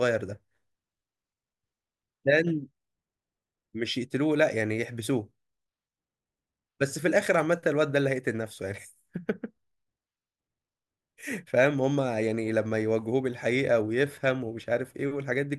ده لان مش يقتلوه لا يعني يحبسوه بس في الاخر عامه الواد ده اللي هيقتل نفسه يعني فاهم هما يعني لما يواجهوه بالحقيقة ويفهم ومش عارف ايه والحاجات دي